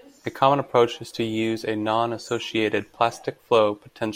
A common approach is to use a non-associated plastic flow potential